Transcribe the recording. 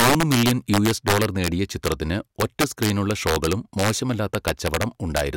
മൂന്ന് million US dollar നേടിയ ചിത്രത്തിന് ഒറ്റ സ്ക്രീനുള്ള ഷോകളിലും മോശമല്ലാത്ത കച്ചവടം ഉണ്ടായിരുന്നു.